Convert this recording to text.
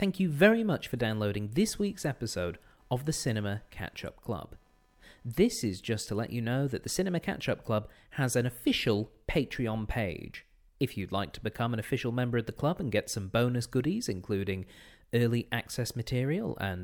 Thank you very much for downloading this week's episode of the Cinema Catch Up Club. This is just to let you know that the Cinema Catch Up Club has an official Patreon page. If you'd like to become an official member of the club and get some bonus goodies, including early access material and